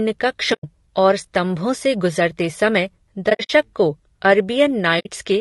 कक्षों, और स्तम्भों से गुज़रते समय, दर्शक को, अरबियन नाइट्स के,